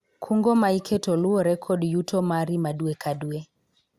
kungo ma iketo luwore kod yuto mari ma dwe ka dwe